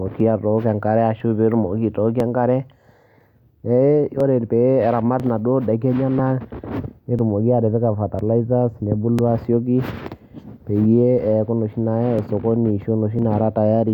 atooko enkare ashu peetumoki aitooko enkare. Ee ore pee eramat enaduo daiki enyenak netumoki atipika fertilizers nebulu aasioki peyie eeku inoshi naayai osokoni ashu enoshi nara tayari